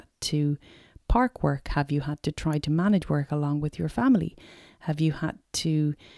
to park work? Have you had to try to manage work along with your family? Have you had to